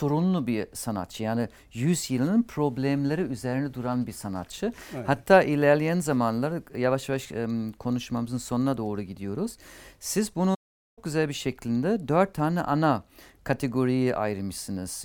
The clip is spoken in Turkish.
sorunlu bir sanatçı. Yani yüzyılın problemleri üzerine duran bir sanatçı. Evet. Hatta ilerleyen zamanlar yavaş yavaş konuşmamızın sonuna doğru gidiyoruz. Siz bunu güzel bir şekilde dört tane ana kategoriye ayırmışsınız.